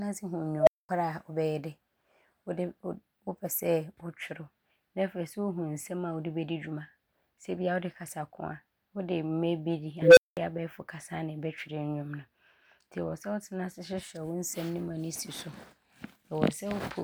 ase hu nnwom korɔ a wopɛ sɛ wotwerɛ. Ne afei so, nsɛm a wode bɛdi dwuma sɛ ebia wode kasakoa, wode mmɛ bi abɛɛfo kasa ne bɛtwerɛ nnwom no nti ɔwɔ sɛ wotena ase hyehyɛ wo nsɛm no ma ne sisi so. Ɔwɔ sɛ wopɛ